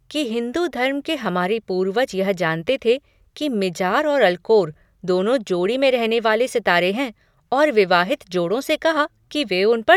कि हिंदू धर्म के हमारे पूर्वज यह जानते थे कि मिजार और अल्कोर दोनों जोड़ी में रहने वाले सितारे हैं और विवाहित जोड़ों से कहा कि वे उन पर